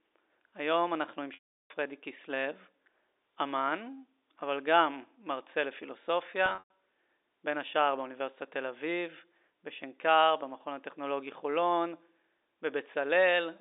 היום אנחנו עם פרדי כסלו, אמן, אבל גם מרצה לפילוסופיה, בין השאר באוניברסיטת תל אביב, בשנקר, במכון הטכנולוגי חולון, בבצלאל,